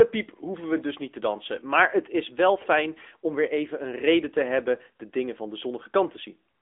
horlepiep hoeven we dus niet te dansen. Maar het is wel fijn om weer even een reden te hebben de dingen van de zonnige kant te zien.